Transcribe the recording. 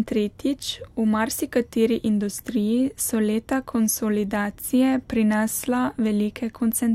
tretjič, v marsikateri industriji so leta konsolidacije prinesla velike